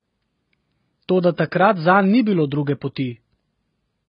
Toda takrat zanj ni bilo druge poti.